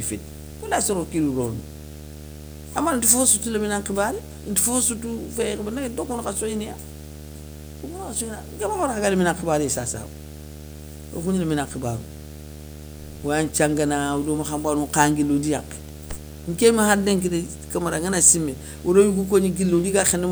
fédé, koulay soro kilou rono mé. Ama wori inta fofossou tou lémina nkhibaré, inta fofossou tou féykhe ndagui ntokouna kha soyiniya, wo kouna kha soyina, nké ma kha wori khaga lémina nkhibaréy sasawo, okou gni lémina nkhibarounou. Oya nthiangana, odo makhanbanou nkhaya nguilé odiya khéné, nké yimé khar lénki dé camara ngana simé, odo yougou gagni guili odi ga khéné